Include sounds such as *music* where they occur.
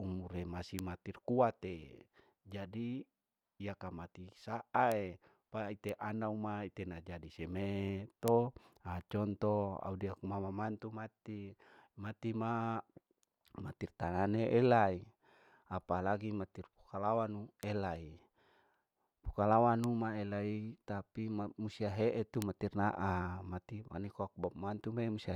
ungu re hi matir kua te jadi yaka mati saae pai ite ana eite ma jadi seme to aconto au *unintelligible* mama mantu jadi matir ma matir talanr elai apalagi matir pokalawanu elai, pokalawanu ma elai tapi map musia hee tu metir naa mati paniko aku bap mantu me musti